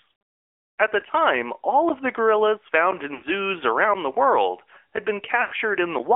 At the time, all of the gorillas found in zoos around the world had been captured in the